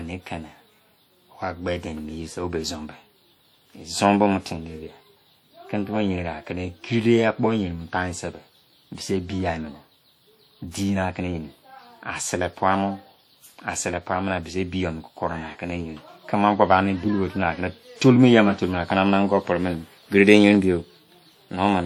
ani keni agbe dein emi eyese wobe izon be izon be wo mo tinde bia kimi kimi yerin na kini gerede akpo yerin mini tainse bise ebiyai mini di weri aki ni yerin a sele puomo asele puamo da bisi ebi yama ki kore niaki yerin kimi obo bani be bulou bo akimi o bo bani be bulou bo a kini tolumo eye ama tolumo akini mini ango primin mi gere yerin bulou biyo ani o